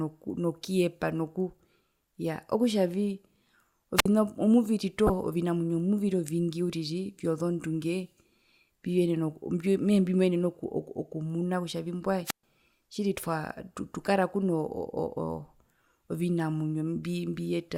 nokuyepa no, okutjavii ovina opuviri toho, ovinamwinyo omuviri ovingi uriri vyozondunge mbiyenena mehee mbimoyenene okumuna kutjavii mbwae tjiri tukara kuno vinamwinyo oo oo mehee mbiyeta